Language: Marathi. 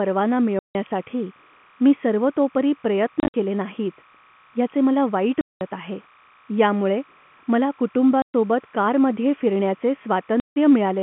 परवाना मिळवण्यासाठी मी सर्वतोपरी प्रयत्न केले नाहीत याचे मला वाईट वाटत आहे. यामुळे मला कुटुंबासोबत कारमध्ये फिरण्याचे स्वातंत्र्य मिळाले